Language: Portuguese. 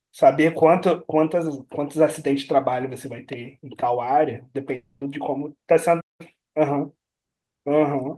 Saber quanto, quantas, quantos acidentes de trabalho você vai ter em tal área, dependendo de como está sendo. Aham, aham.